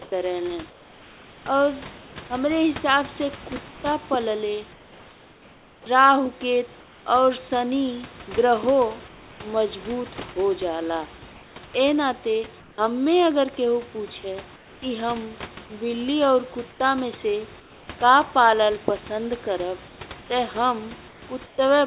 करेला और हमरे हिसाब से कुत्ता पलाले रहु, केतु और शनि ग्रहों मजबूत हो जाला। एह नाते हम्मे अगर केहू पूछे हे कि हम बिल्ली और कुत्ता में से का पालल पसंद करब ते हम कुत्तवे